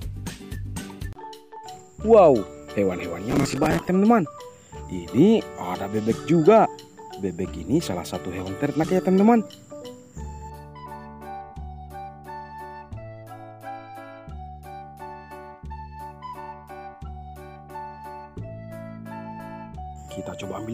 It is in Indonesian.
Wow, hewan-hewannya masih banyak teman-teman ini ada bebek juga. Bebek ini salah satu hewan ternak ya teman-teman. Kita coba ambil